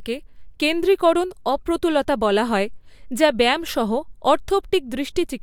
কেন্দ্রীকরণ অপ্রতুলতা বলা হয় যা ব্যায়াম সহ অর্থপ্টিক দৃষ্টি